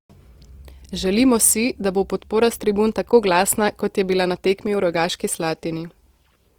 Želimo si, da bo podpora s tribun tako glasna, kot je bila na tekmi v Rogaški Slatini.